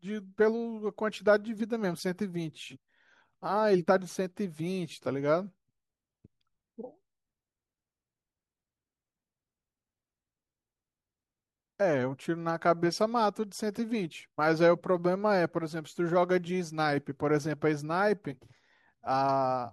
de pela quantidade de vida mesmo, cento e vinte Ah, ele tá de cento e vinte tá ligado? É, um tiro na cabeça mata o de cento e vinte Mas aí o problema é, por exemplo, se tu joga de snipe, por exemplo, a snipe, a